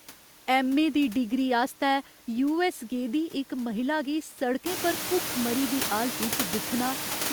MA दी degree आस्तै US गेदी इक महिला गी सड़कें पर भुखमरी दी हालती च दिक्खना